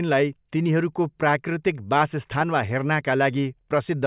तिनीहरूको प्राकृतिक बासस्थानमा हेर्नाका लागि प्रसिद्ध